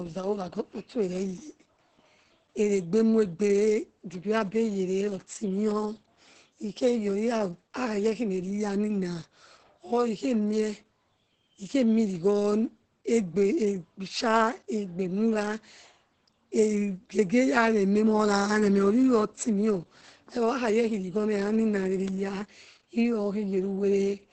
ozawa nagi olkpotoo ereyer e evagbe mugbe the way abi eyere or bimeo ike yon hakhayomeriyanina or ikhemie ikemirigio esbe ekpisa egbemura egregie rawarememora men orirurotimed hakhayor khirigho haming reviya inarokhe yeniwere